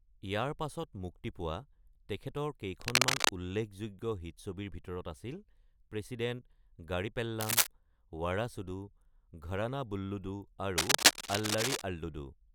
ইয়াৰ পাছত মুক্তি পোৱা তেখেতৰ কেইখনমান উল্লেখযোগ্য হিট ছবিৰ ভিতৰত আছিল প্ৰেচিডেণ্ট গাৰি পেল্লাম, ৱাৰাচুডু, ঘৰানা বুল্লোডু আৰু আল্লাৰী আল্লুডু।